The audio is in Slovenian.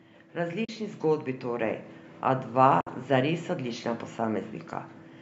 Različni zgodbi torej, a dva zares odlična posameznika.